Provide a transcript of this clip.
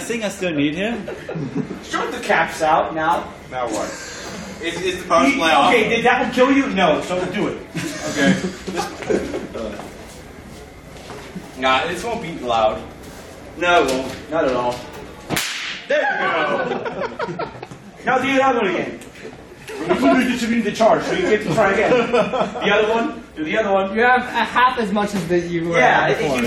think I still need him. Short the caps out now. Now what? Is, is the bonus play off? Okay, did that will kill you? No, so do it. Okay. nah, this won't be loud. No, it won't. Not at all. There you go. now do that one again. You to distributed the charge, so you get to try again. The other one. Do the other one. You have a half as much as that you were. Yeah, before, you, you,